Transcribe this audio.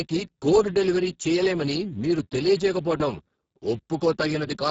code delivery చేయలేమని మీరు తెలియజేయకపోవడం ఒప్పుకోతగినది